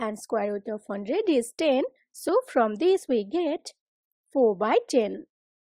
and square root of 100 is 10. So from this we get 4 by 10.